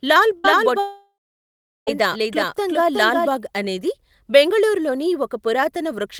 లాల్ బాగ్ లేదా క్లుప్తంగా లాల్ బాగ్ అనేది బెంగళూరులోని ఒక పురాతన